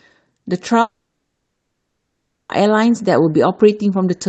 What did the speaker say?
the trials airlines that will be operating from the